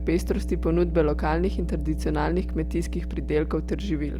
v pestrosti ponudbe lokalnih in tradicionalnih kmetijskih pridelkov ter živil.